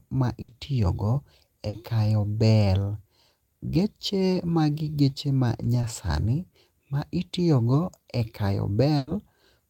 mitiyogo e kayo be. Geche, magi geche manyasani ma itiyogo e kayo bel